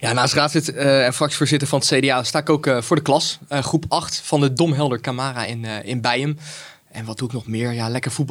Ja, naast raadslid eh, en fractievoorzitter van het CDA sta ik ook eh, voor de klas. Eh, groep 8 van de Domhelder Camara in, in Bijen. En wat doe ik nog meer? Ja, lekker